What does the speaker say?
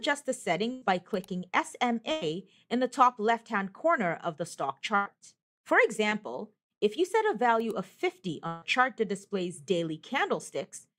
adjust the settings by clicking SMA in the top left-hand corner of the stock chart. For example, if you set a value of 50 on a chart that displays daily candlesticks,